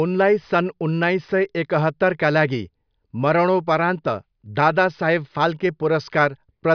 उनलाई सन् उन्नाइस सय एकहत्तरका लागि मरणोपरान्त दादासाहेब फाल्के पुरस्कार